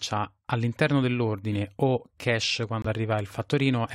mancia all'interno dell'ordine o cash quando arriva il fattorino è